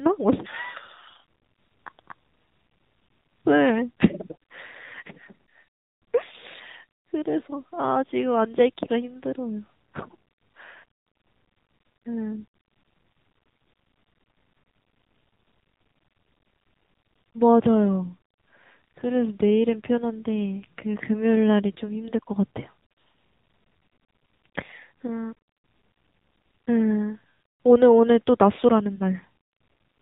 했나? 네. 그래서, 아, 지금 앉아있기가 힘들어요. 응, 맞아요. 그래서 내일은 편한데, 그 금요일 날이 좀 힘들 것 같아요. 응, 응. 오늘, 오늘 또 낮술하는 날.